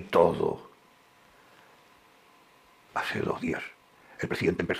todo. Hace dos días, el presidente en persona,